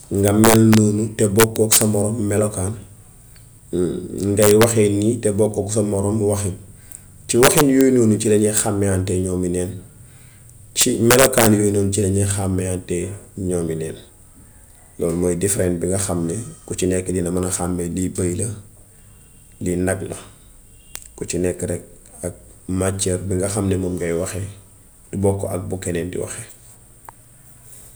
nga mel noonu te bokkoo ak sa moroom melokaan ngay waxee nii te bokkoo sa moroom waxin. Ci waxin yooyu ci lañuy xàmmeehantee ñoomi neen. Ci melokaan yooyu ci lañuy xàmmeehantee ñoomi neen. Loolu mooy different bi nga xam ne, ku ci nekk dinga mën a xàmmee lii bëy la, lii nag la. Ku ci nekk rekk ak màcceer bi nga xam ne mooy ngay waxe du bokk ak bi keneen di waxe.